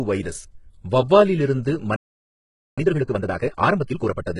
Virus, வௌவாலிருந்து மனிதர்களுக்கு வந்ததாக ஆரம்பத்தில் கூறப்பட்டது.